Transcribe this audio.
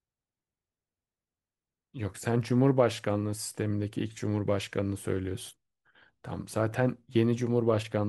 Yok sen cumhurbaşkanlığı sistemindeki ilk cumhurbaşkanını söylüyorsun. Tam zaten yeni cumhurbaşkanlığı